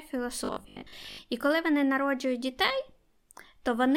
філософія. І коли вони народжують дітей, то вони